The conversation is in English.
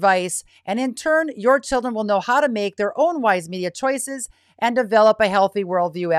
advice, and in turn, your children will know how to make their own wise media choices and develop a healthy worldview